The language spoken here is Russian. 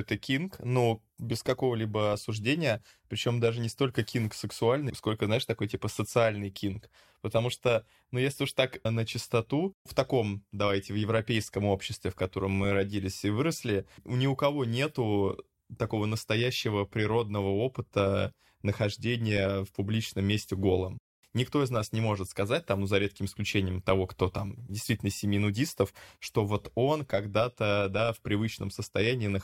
это кинг, но без какого-либо осуждения, причем даже не столько кинг сексуальный, сколько, знаешь, такой типа социальный кинг. Потому что, ну, если уж так на чистоту, в таком, давайте, в европейском обществе, в котором мы родились и выросли, ни у кого нету такого настоящего природного опыта нахождения в публичном месте голым никто из нас не может сказать, там, ну, за редким исключением того, кто там действительно семьи нудистов, что вот он когда-то, да, в привычном состоянии